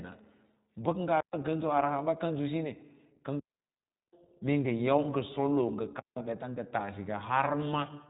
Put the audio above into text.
baka ng asak kansote amma kans shime nga mee ngan yau nga solo nga kad na bets nga tas sika har ma